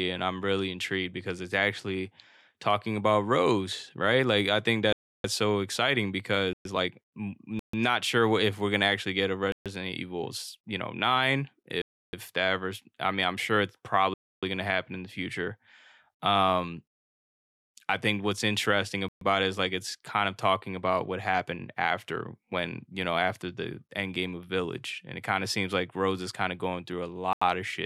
and I'm really intrigued because it's actually talking about Rose, right? Like, I think that's so exciting because, like, m- not sure if we're gonna actually get a Resident Evil's, you know, nine. If that ever, I mean, I'm sure it's probably gonna happen in the future. Um, I think what's interesting about it is like it's kind of talking about what happened after when you know after the end game of Village, and it kind of seems like Rose is kind of going through a lot of shit.